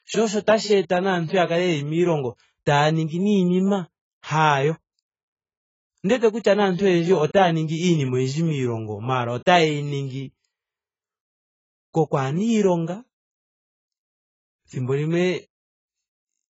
Sho osho tashi eta naantu yeli miilongo otaa ningi niinima haayo. Ondi wete naantu oyendji otaa ningi iinima oyindji miilongo maara otayeyi ningi kokwaahena iilonga. ethimbo limwe